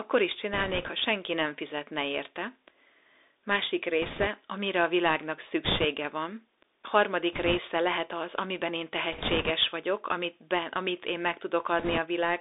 akkor is csinálnék, ha senki nem fizetne érte. Másik része, amire a világnak szüksége van harmadik része lehet az, amiben én tehetséges vagyok, amit, be, amit én meg tudok adni a világnak,